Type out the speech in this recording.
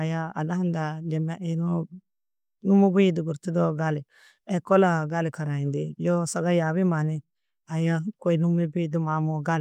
aya ada hundã gunna yunu numo bui-ĩ du yûgurtudoo gali, êkol-ã gali karayindi. Yoo saga yaabi-ĩ mannu aya kôi numi-ĩ bui-ĩ du maamo gali.